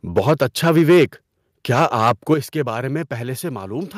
بہت اچھا وویک! کیا آپ کو اس کے بارے میں پہلے سے معلوم